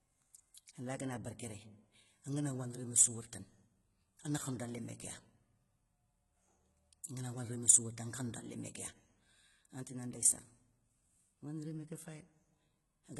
Allah gana bérké rey, angana wande rémé sou wori tane ana khanou da lémé kéya. Angana wandi rémé sou wori tane ana khanou da lémé ké ya. Antina ndéyssan, wandi rémé ké fay rek, aga